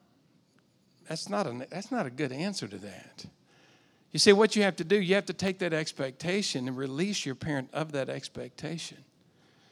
That's not, a, that's not a good answer to that. You see, what you have to do, you have to take that expectation and release your parent of that expectation.